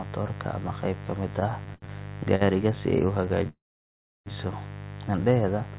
matoorka ama qayb ka mid ah gaadhiga si ay u hagaajiso. Indhaheeda